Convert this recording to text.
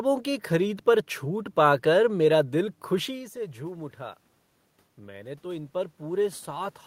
की खरीद पर छूट पाकर मेरा दिल खुशी से झूम उठा। मैंने तो इन पर पूरे सात हज़ार